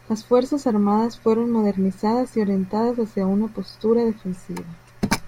las fuerzas armadas fueron modernizadas y orientadas hacia una postura defensiva.